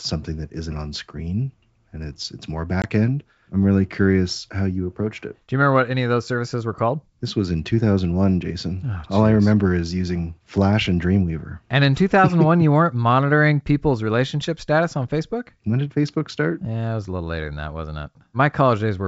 something that isn't on screen and it's it's more back end. I'm really curious how you approached it. Do you remember what any of those services were called? This was in 2001, Jason. Oh, All I remember is using Flash and Dreamweaver. And in 2001, you weren't monitoring people's relationship status on Facebook? When did Facebook start? Yeah, it was a little later than that, wasn't it? My college days were